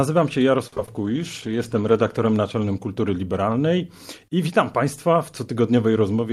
Nazywam się Jarosław Kuisz, jestem redaktorem naczelnym Kultury Liberalnej i witam Państwa w cotygodniowej rozmowie